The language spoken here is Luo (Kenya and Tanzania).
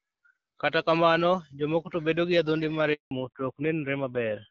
Kata kamano, jomoko to bedo gi adhonde ma remo to ok nenre maber.